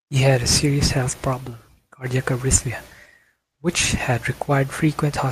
He had a serious health problem, cardiac arrhythmia, which had required frequent